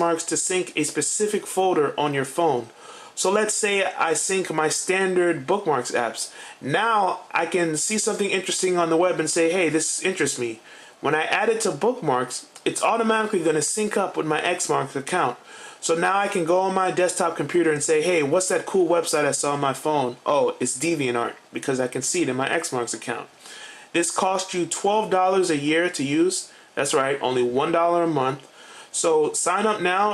to sync a specific folder on your phone. So let's say I sync my standard bookmarks apps. Now I can see something interesting on the web and say, hey, this interests me. When I add it to bookmarks, it's automatically going to sync up with my Xmarks account. So now I can go on my desktop computer and say, hey, what's that cool website I saw on my phone? Oh, it's DeviantArt because I can see it in my Xmarks account. This costs you $12 a year to use. That's right, only $1 a month. So sign up now.